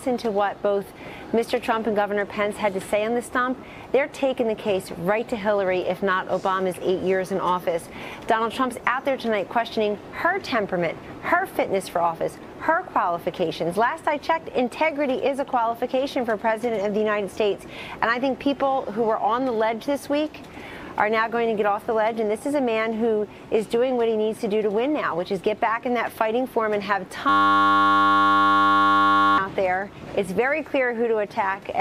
listen to what both Mr. Trump and Governor Pence had to say on the stump, they're taking the case right to Hillary, if not Obama's eight years in office. Donald Trump's out there tonight questioning her temperament, her fitness for office, her qualifications. Last I checked, integrity is a qualification for President of the United States. And I think people who were on the ledge this week, are now going to get off the ledge. And this is a man who is doing what he needs to do to win now, which is get back in that fighting form and have tunnel out there. It's very clear who to attack